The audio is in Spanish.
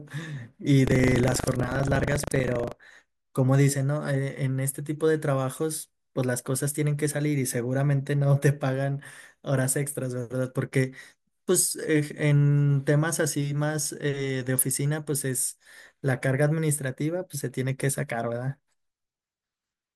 y de las jornadas largas, pero como dicen, ¿no? Eh, En este tipo de trabajos, pues las cosas tienen que salir y seguramente no te pagan horas extras, ¿verdad? Porque, pues, eh, en temas así más eh, de oficina, pues es la carga administrativa, pues se tiene que sacar, ¿verdad?